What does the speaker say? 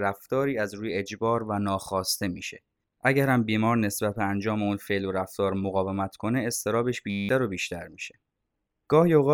رفتاری از روی اجبار و ناخواسته میشه. اگر هم بیمار نسبت به انجام اون فعل و رفتار مقاومت کنه استرابش بیشتر و بیشتر میشه. گاهی اوقات